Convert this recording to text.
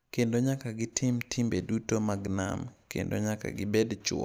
Kendo nyaka gitim timbe duto mag nam, kendo nyaka gibed chwo.